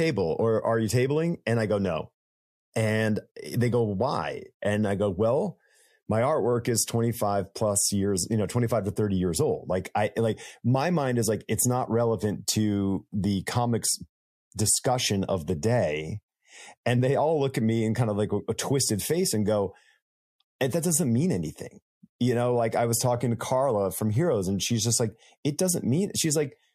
table, or are you tabling?" And I go, "No," and they go, "Why?" And I go, "Well." my artwork is 25 plus years, you know, 25 to 30 years old. Like I like my mind is like it's not relevant to the comics discussion of the day. And they all look at me in kind of like a, a twisted face and go, that doesn't mean anything. You know, like I was talking to Carla from Heroes and she's just like, it doesn't mean she's like,